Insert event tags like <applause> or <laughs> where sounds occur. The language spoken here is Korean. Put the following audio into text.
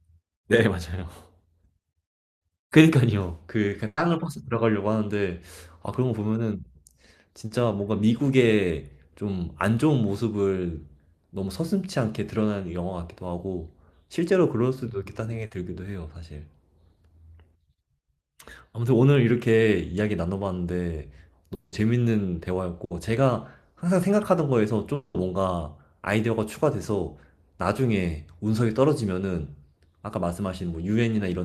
네, <laughs> 맞아요. 그니까요. 그 그냥 땅을 파서 들어가려고 하는데 아 그런 거 보면은 진짜 뭔가 미국의 좀 안 좋은 모습을 너무 서슴지 않게 드러나는 영화 같기도 하고 실제로 그럴 수도 있겠다는 생각이 들기도 해요, 사실. 아무튼 오늘 이렇게 이야기 나눠봤는데 재밌는 대화였고 제가 항상 생각하던 거에서 좀 뭔가 아이디어가 추가돼서 나중에 운석이 떨어지면은 아까 말씀하신 뭐 유엔이나 이런